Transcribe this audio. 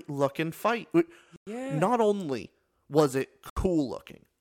looking fight. Yeah. Not only was it cool looking,